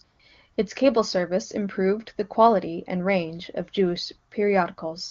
Its cable service improved the quality and range of Jewish periodicals.